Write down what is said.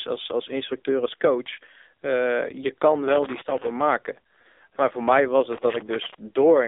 als, als instructeur, als coach. Eh, je kan wel die stappen maken. Maar voor mij was het dat ik dus door